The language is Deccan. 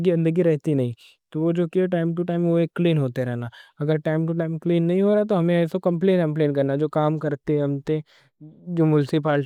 گندگی رہتی نہیں، تو وہ جو کی ہے ٹائم ٹو ٹائم وہے کلین ہوتے رہنا۔ اگر ٹائم ٹو ٹائم کلین نہیں ہو رہا تو ہمیں ایسو کمپلین کمپلین کرنا، جو کام کرتے ہمتے جو مل سے پالتے